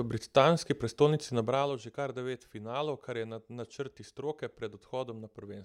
britanski prestolnici nabralo že kar devet finalov, kar je nad načrti stroke pred odhodom na